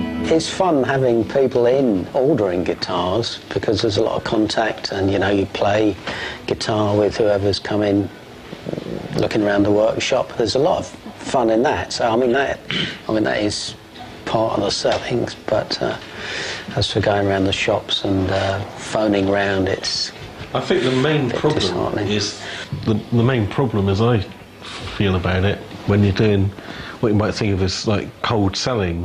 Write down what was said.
It's fun having people in ordering guitars because there's a lot of contact and you know you play guitar with whoever's come in looking around the workshop. There's a lot of fun in that. So I mean that I mean that is part of the sellings, but uh, as for going around the shops and uh, phoning round, it's I think the main problem is the, the main problem as I feel about it when you're doing what you might think of as like cold selling,